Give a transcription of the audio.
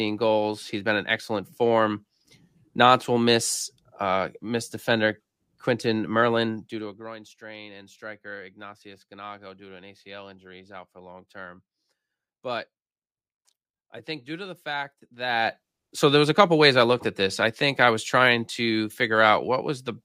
goals. He's been in excellent form. Nantes will miss uh, miss defender Quentin Merlin due to a groin strain and striker Ignatius Ganago due to an ACL injury. He's out for long term. But I think due to the fact that so there was a couple ways I looked at this. I think I was trying to figure out what was the